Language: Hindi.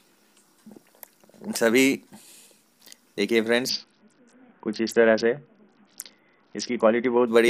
सभी देखिए फ्रेंड्स कुछ इस तरह से इसकी क्वालिटी बहुत बढ़िया